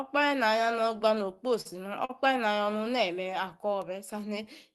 okpahe na yor na agba no okposi meh, okpahe na yor nu nemeh akor meh sani